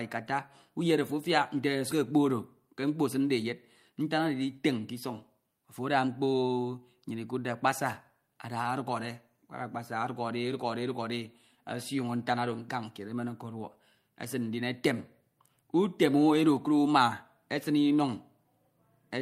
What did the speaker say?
ikata uyed ofo afiak nte osu ke okpo oro ofo esinde e eyed ntan oro idiken k'isọñ. Ogo ada mkpa inyen ikuudde akpasa ada odukhore, ada odukhore e osioño ntan oro nkan kied emen ekeduọk, esin ndin etem, item edokoro uma esin inun